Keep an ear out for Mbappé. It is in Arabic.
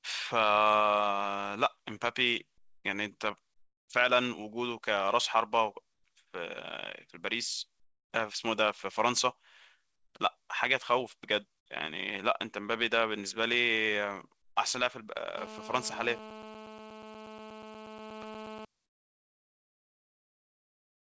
ف لا امبابي يعني انت فعلا وجوده كراس حربة في في باريس آه، في اسمه ده في فرنسا لا حاجة تخوف بجد يعني لا انت امبابي ده بالنسبة لي آه، احسن لاعب في الب- آه، في فرنسا حاليا